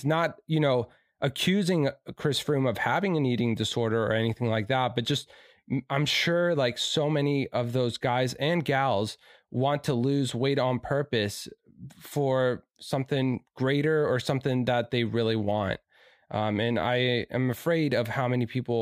Not, you know, accusing Chris Froome of having an eating disorder or anything like that, but just I'm sure like so many of those guys and gals want to lose weight on purpose for something greater or something that they really want. Um, and I am afraid of how many people